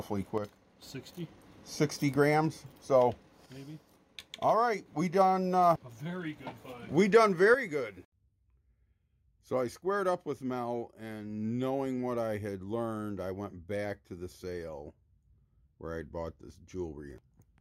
roughly quick. Sixty. Sixty grams. So. Maybe. All right, we done. Uh, A very good find. We done very good. So I squared up with Mel, and knowing what I had learned, I went back to the sale where I'd bought this jewelry.